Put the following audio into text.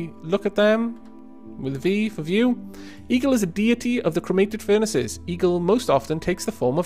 look at them? with a V for view. Eagle is a deity of the cremated furnaces. Eagle most often takes the form of